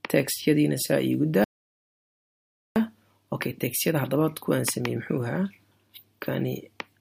saa iigu daa okay texyada haddaba kuwaan sameeyey muxuu ahaa kani